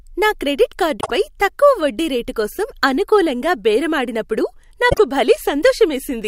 నా క్రెడిట్ కార్డుపై తక్కువ వడ్డీ రేటుకోసం అనుకూలంగా బేరమాడినప్పుడు నాకు భలే సంతోషమేసింది.